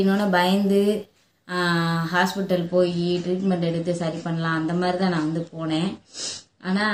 பயந்து ஹாஸ்பிட்டல் போய் ட்ரீட்மெண்ட் எடுத்து சரி பண்ணலாம் அந்த மாதிரி தான் நான் வந்து போனேன் ஆனால்